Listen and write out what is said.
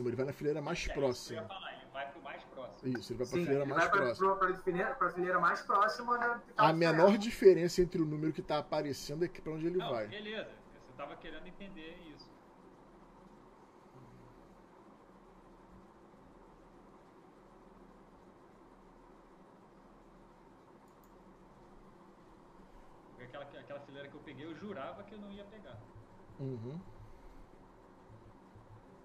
ele vai na fileira mais é, próxima vai pro mais próximo. Isso, ele vai para a fileira mais próxima. Para né, tá a fileira mais próxima da. A menor diferença entre o número que está aparecendo é para onde ele Não, vai. Beleza, você estava querendo entender isso. Aquela, aquela fileira que eu peguei, eu jurava que eu não ia pegar. Uhum.